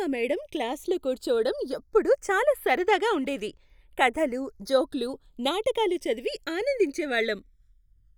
Madam క్లాస్లో కూర్చోడం ఎప్పుడూ చాలా సరదాగా ఉండేది. కథలు, జోకులు, నాటకాలు చదివి ఆనందించేవాళ్లం.